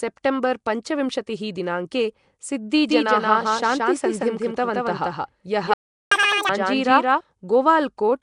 September पञ्चविंशतिः दिनाङ्के, सिद्दी जनाः शान्तिसन्धिं कृतवन्तः, यः तान् जाञ्जीरा, गोवाल्कोट्